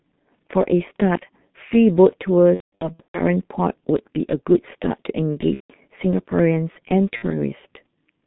for a start free boat tours of the current port could be a good start to engage Singaporeans and tourists